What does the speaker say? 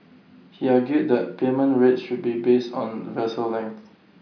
he argued that payment rates should be based on vessel length